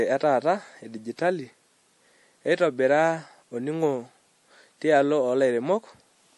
etata e digitali eitobira oningo tialo lairemok